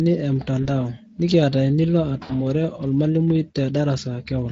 e mtandao nikiata enilo atumore olmalimui te darasa kewon